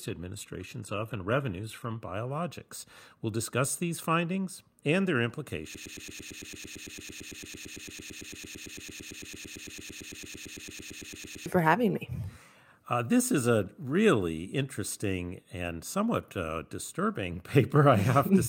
administrations of and revenues from biologics. We'll discuss these findings and their implications you for having me. Uh, this is a really interesting and somewhat uh, disturbing paper, I have to